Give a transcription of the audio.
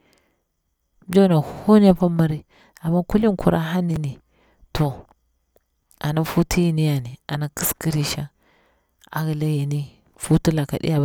huni apa miri, amma kulin kura hani ni, to an futu ijana yini ana kiskiri shang, a hila ngini hutu lakadi ti